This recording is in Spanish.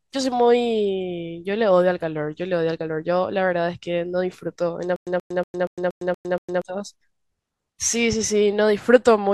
yo soy muy, yo le odio al calor, yo le odio al calor. Yo la verdad es que no disfruto en mosquitos. Sí, sí, sí, no disfruto mucho